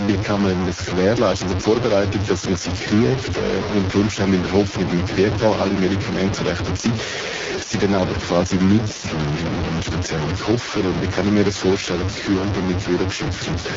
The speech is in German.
Wie kann man denn das gewährleisten? Also die Vorbereitung, dass man sie kriegt, äh, unter Umständen in der Hoffnung, man kriegt auch alle Medikamente zur rechten Zeit, sie dann aber quasi mitzunehmen. Hat man da einen speziellen Koffer oder wie kann ich mir das vorstellen, gekühlt und nicht durchgeschüttelt?